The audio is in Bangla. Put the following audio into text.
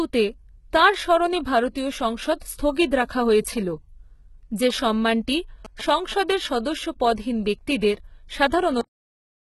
তাঁর স্মরণে ভারতীয় সংসদ স্থগিত রাখা হয়েছিল, যে সম্মানটি সংসদের সদস্যপদহীন ব্যক্তিদের সাধারণত